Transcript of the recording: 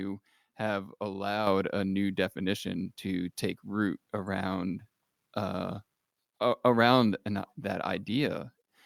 you, have allowed a new definition to take root around uh, around an, that idea.